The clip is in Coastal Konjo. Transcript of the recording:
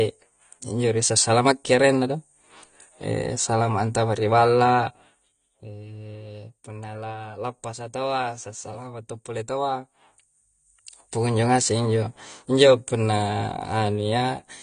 injo desa salamakerrena do. salamanta bare balla, punnala' lappa satoa, sasalawatoppale towwa. Punyyo aseng injo, injo punna ania